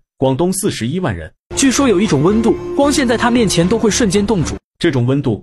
广东四十一万人。据说有一种温度，光线在它面前都会瞬间冻住。这种温度